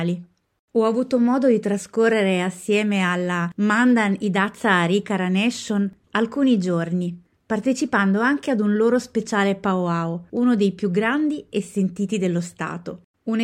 Ho avuto modo di trascorrere assieme alla Mandan Idazza Arikara Nation alcuni giorni, partecipando anche ad un loro speciale powwow, uno dei più grandi e sentiti dello Stato.